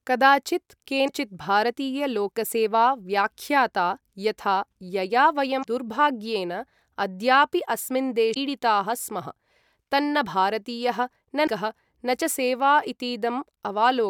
कदाचित् केनचित् भारतीय लोकसेवा व्याख्याता यथा यया वयं दुर्भाग्येन अद्यापि अस्मिन् देशे पीडिताः स्मः, तन्न भारतीयः, न नागरिकः, न च सेवा इतीदम् अवालोकयत्।